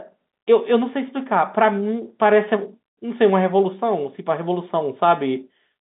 eu, eu não sei explicar. Pra mim parece, não sei, uma revolução, tipo a revolução, sabe?